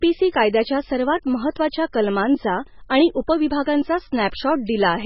IPC कायद्याच्या सर्वात महत्त्वाच्या कलमांचा आणि उपविभागांचा स्नॅपशॉट दिला आहे.